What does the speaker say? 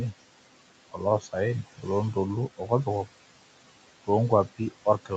oloosaen, oloontoluo, okopikop too nkuapi olkila